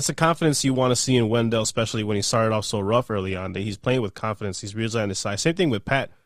the confidence you want to see in Wendell, especially when he started off so rough early on. That he's playing with confidence. He's realizing his size. Same thing with Pat,